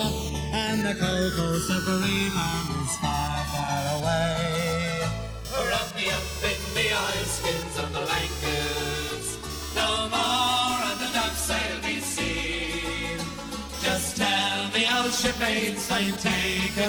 And the cold coast of Greenland is far, far away Wrap me up shipmates, I'm taking